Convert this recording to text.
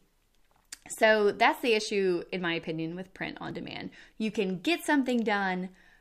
So that's the issue, in my opinion, with print on demand. You can get something done,